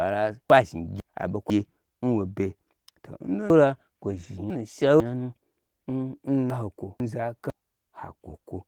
kwu azhni gye nwobe nlonu shaula kwo zhni nyanu nzaga ho kwo ha gwo kwo